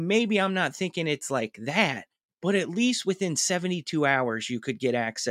maybe I'm not thinking it's like that, but at least within 72 hours, you could get access